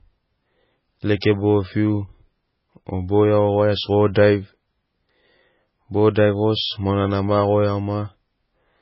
leke boro fiu o boro iago gia gesi gor daiv boro daiv gosi monana ma goro iagoma